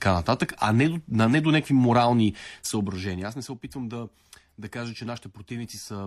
така нататък, а не до, на не до някакви морални съображения. Аз не се опитвам да да каже, че нашите противници са